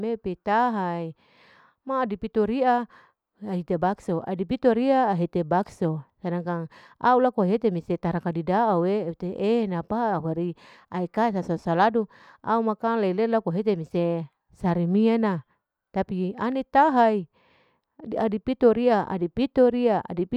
tahai, maadipito ria mihete bakso, adipito riya ahete bakso, sedangkan au laku ahete mese tarakadidao. e ite enapa wari aeka sasa saladu aemakang meria mehete sarimi ena, tapi ane taha'e adepito riy a, adepitoriya,